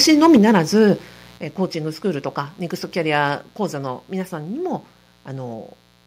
のみならず、コーチングスクールとか、ネクストキャリア講座の皆さんにも、あの、